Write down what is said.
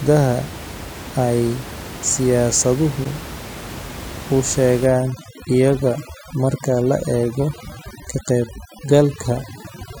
ay siyaasaduhu u sheegaan iyaga marka la eego ka-qaybgalka